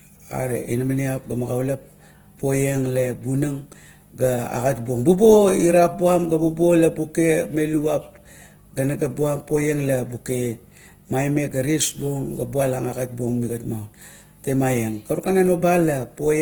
Are inamaniap ga magaulap la poiang le bunang ga agat buong. Bubuo inap buam, ga bubuo la buke me luvap ga nagap buam poiang le buke maime, ga ties buong ga bualang agat migat temaieng. Karukan a noba, poiang